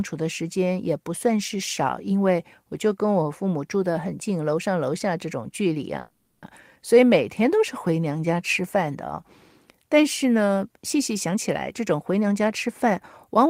处的时间也不算是少，因为我就跟我父母住得很近，楼上楼下这种距离啊，所以每天都是回娘家吃饭的哦。但是呢，细细想起来，这种回娘家吃饭，往